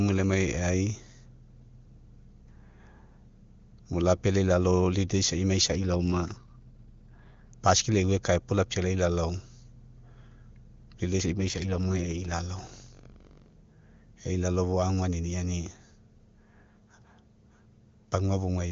lamue lamai e'ai mo lapealai lalao leaders isai maisai laoma bicycle e'uai ekae puo lapealai lalao leaders isai maisai laoma aga ei lalao. Ei lalao fou agu aniniani pagua fouga